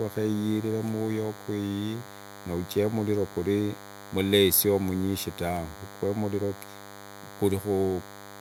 ingoho iyirire muyoko iyii na ujie muliro mulei sio munyishi tawe, uigie muliro kugulii